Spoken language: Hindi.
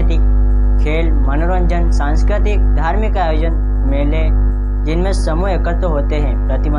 खेल मनोरंजन सांस्कृतिक धार्मिक आयोजन मेले जिनमें समूह एकत्र होते हैं प्रतिबंधित